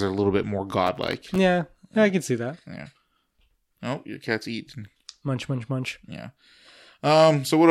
are a little bit more godlike. Yeah, yeah. I can see that. Yeah. Oh, your cat's eating. Munch, munch, munch. Yeah. Um. So what